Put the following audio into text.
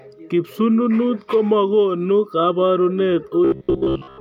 Kisununut komakuno kaparunet uitugul